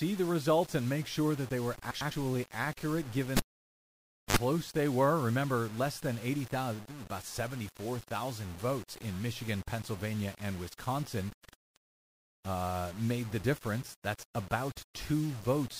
the results and make sure that they were actually accurate given close they were. Remember, less than 80,000, about 74,000 votes in Michigan, Pennsylvania, and Wisconsin. Uh, made the difference. That's about two votes